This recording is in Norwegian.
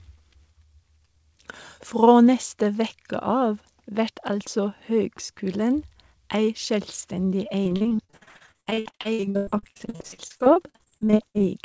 Frå neste veke av vert altså høgskulen ei sjølvstendig eining, eit eige aksjeselskap med eige